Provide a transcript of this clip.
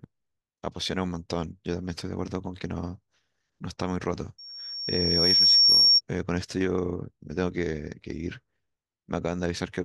apasiona un montón. Yo también estoy de acuerdo con que no, no está muy roto. Eh, oye, Francisco, eh, con esto yo me tengo que, que ir. Me acaban de avisar que